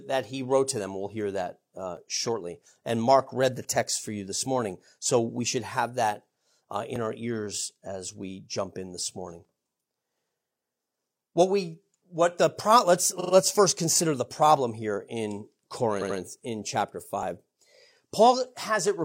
that he wrote to them. We'll hear that uh, shortly. And Mark read the text for you this morning. So we should have that uh, in our ears as we jump in this morning. What we what the pro- let's let's first consider the problem here in Corinth in chapter 5. Paul has it